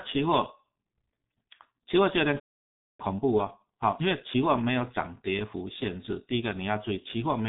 期货，期货就有点恐怖哦。好，因为期货没有涨跌幅限制，第一个你要注意，期货没